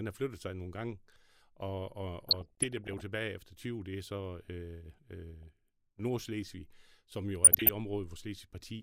har flyttet sig nogle gange, og, og, og det, der blev tilbage efter 20, det er så øh, øh, Nordslesvig, som jo er det område, hvor Slesvig Parti